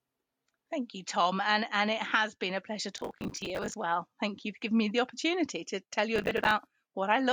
Thank you, Tom, and and it has been a pleasure talking to you as well. Thank you for giving me the opportunity to tell you a bit about what I love